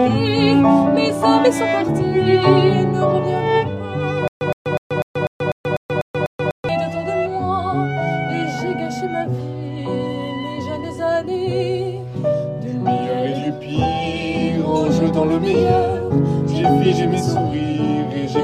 d'exister. Mes amis sont partis, ne reviendront pas. vide autour de moi. Et j'ai gâché ma vie, mes jeunes années. Du meilleur et du pire, je jeu dans le meilleur. J'ai figé mes sourires et j'ai